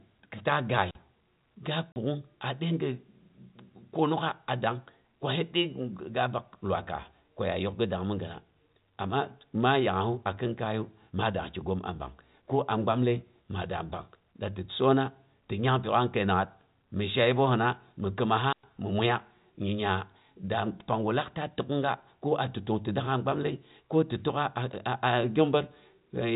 ta ghai ga kuk a deiga konokha a dang ko haidai gu ga bak luwaiy kaah ko ya yok ga dangmi ghina. Am ma ma yahassang a khin kayi yu ma dang ki ghei a bang, ko a gbamlai ma dang a bang da ti sona ti nyang ti an kai nang hat mi sha yipbossina mhi kmassah mhi muyiya. Nyiya dang pang guh lak ta tokn ga ko a tutlung ti daagha gbamlai ko ti tokha a a a a gyongbod ae